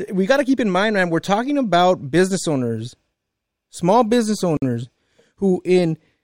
We got to keep in mind, man, we're talking about business owners, small business owners who, in